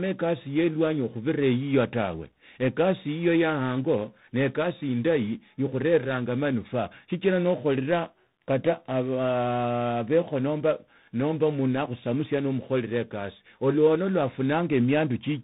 ekasi ye lwanyi khubiora yiyo tawe ekasi yiyo ya aango neekasi indahi ekhuteranga manufaa sichira nokharera kata abekho nomba mundu nakhusamusa nomukhureraa ekasi olwona iwa ofunayo miandu chichie